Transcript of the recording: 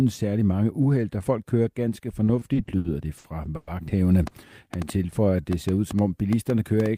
særlig mange uheld, da folk kører ganske fornuftigt, lyder det fra vagthavene. Han tilføjer, at det ser ud som om bilisterne kører ekstra forsigtigt